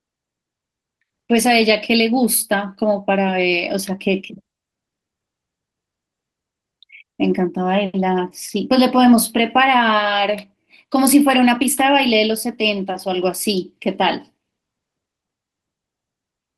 Pues a ella que le gusta, como para, eh, o sea, que, que me encanta bailar, sí. Pues le podemos preparar como si fuera una pista de baile de los setentas o algo así, ¿qué tal?